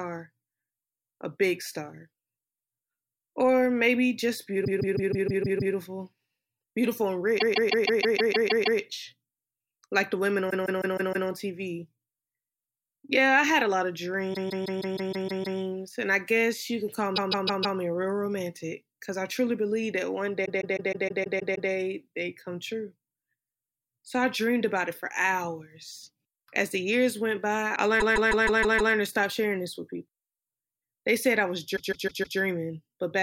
star. A big star. Or maybe just beautiful. Beautiful and rich. Like the women on TV yeah, I had a lot of dreams, and I guess you can call me a real romantic because I truly believe that one day they come true. So I dreamed about it for hours. As the years went by, I learned to stop sharing this with people. They said I was dreaming, but